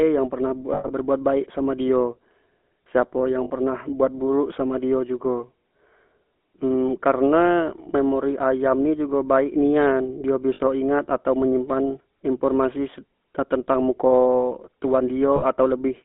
yang pernah berbuat baik sano dio siapo yang pernah berbuat buruk samo dio jugo karena memori ayam ni jugo baik nian, dio biso ingat atau menyimpan informasi tentang tentang muko tuan dio atau lebih